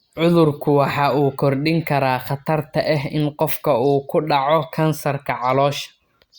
Cudurku waxa uu kordhin karaa khatarta ah in qofka uu ku dhaco kansarka caloosha.